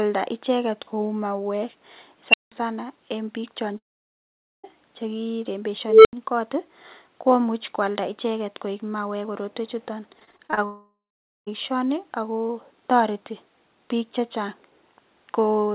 kwalda icheken Kou mauwek sanasana en bik Cho chekirembeshanen kot komuch kwalda icheken koik mawek koroiton baishoni ako tareti bik chechang ko